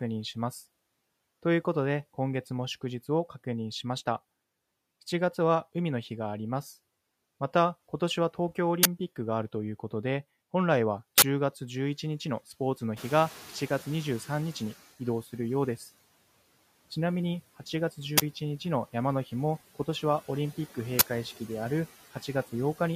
認します。ということで今月も祝日を確認しました。7月は海の日があります。また今年は東京オリンピックがあるということで本来は10月11日のスポーツの日が7月23日に移動するようです。ちなみに8月11日の山の日も今年はオリンピック閉会式である8月8日